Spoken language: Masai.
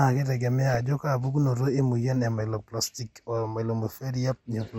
na kitegemea ajo kaa pukunoto emoyian e myelodysplastic /myeloproliferia